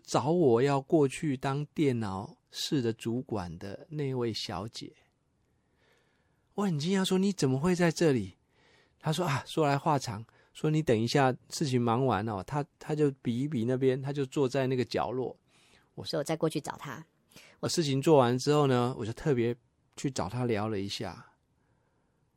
找我要过去当电脑室的主管的那位小姐。我很惊讶，说：“你怎么会在这里？”他说：“啊，说来话长。说你等一下，事情忙完了，他他就比一比那边，他就坐在那个角落。”我说：“我再过去找他。我事情做完之后呢，我就特别去找他聊了一下。